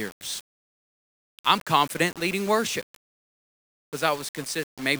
years. I'm confident leading worship because I was consistent, maybe